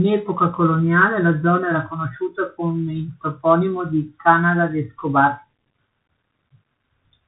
epoca coloniale la zona era conosciuta con il toponimo di "Cañada de Escobar".